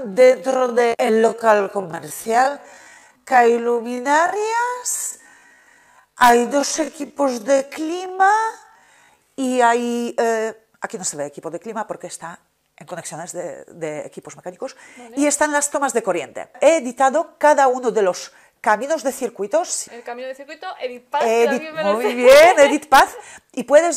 dentro del local comercial, que hay luminarias, hay dos equipos de clima y hay... Eh, aquí no se ve equipo de clima porque está en conexiones de, equipos mecánicos, y están las tomas de corriente. He editado cada uno de los caminos de circuitos. El camino de circuito, edit Paz. muy bien, edit path Y puedes